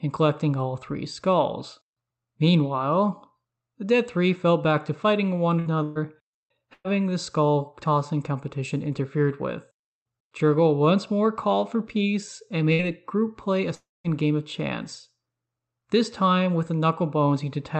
and collecting all three skulls. Meanwhile, the dead three fell back to fighting one another, having the skull tossing competition interfered with. Jergal once more called for peace and made the group play a second game of chance, this time with the knucklebones he detached